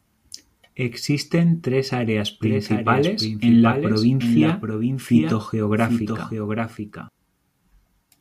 Existen tres áreas principales en la provincia fitogeográfica.